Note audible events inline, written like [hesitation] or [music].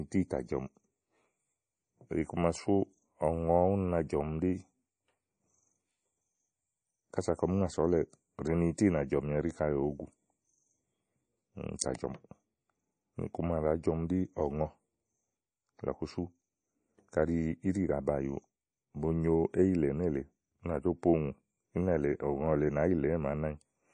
ití jɔ̀ɔmiì iku ma sú ɔ̀ŋɔ úni na jɔ̀ɔmi ɖí kása kɔɔ̀m ŋa sòo ɔ̀lɛ̀ɛ ù ɖi ni ití nàa jɔ̀mi ɛɖí kaɖi ì wòó gu. [hesitation] ù tà jɔ̀miì iku ma ɖàá jɔɔmi ɖí ɔ̀ŋɔ lɔ̀ku sú kaɖi íɖì ɖàa baà yu bo nyo éyilè ú nà zó po ùŋù ɔ̀ŋɔ lèe nàá yìlè émàá nányi.